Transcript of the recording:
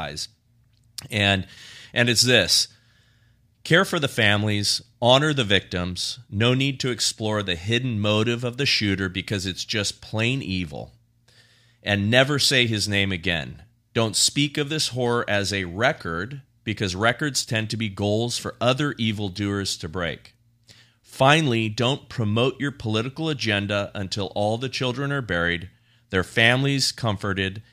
wise, and and it's this: care for the families, honor the victims. No need to explore the hidden motive of the shooter because it's just plain evil, and never say his name again. Don't speak of this horror as a record because records tend to be goals for other evildoers to break. Finally, don't promote your political agenda until all the children are buried, their families comforted